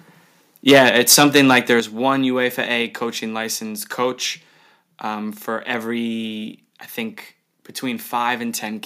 yeah, it's something like there's one UEFA A coaching licensed coach um, for every, I think, between five and 10